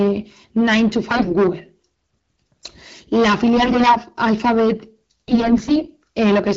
de 9 to 5 Google. La filial de Alphabet INC eh, lo que